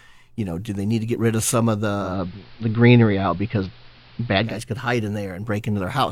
you know, do they need to get rid of some of the the greenery out because bad guys could hide in there and break into their house?